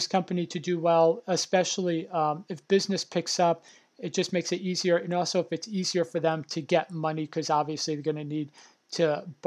company to do well, especially um, if business picks up it just makes it easier and also if it's easier for them to get money because obviously they're going to need to